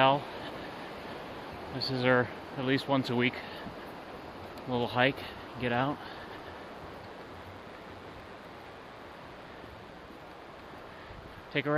This is our at least once a week little hike, get out. Take a